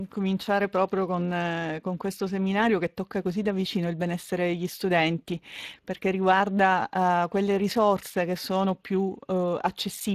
cominciare proprio con, eh, con, questo seminario che tocca così da vicino il benessere degli studenti, perché riguarda eh, quelle risorse che sono più eh, accessibili.